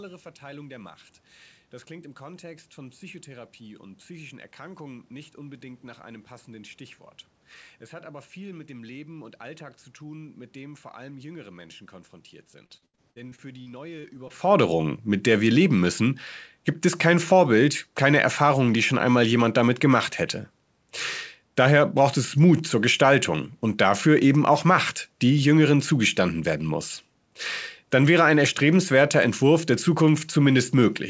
Verteilung der Macht. Das klingt im Kontext von Psychotherapie und psychischen Erkrankungen nicht unbedingt nach einem passenden Stichwort. Es hat aber viel mit dem Leben und Alltag zu tun, mit dem vor allem jüngere Menschen konfrontiert sind. Denn für die neue Überforderung, mit der wir leben müssen, gibt es kein Vorbild, keine Erfahrung, die schon einmal jemand damit gemacht hätte. Daher braucht es Mut zur Gestaltung und dafür eben auch Macht, die Jüngeren zugestanden werden muss dann wäre ein erstrebenswerter Entwurf der Zukunft zumindest möglich.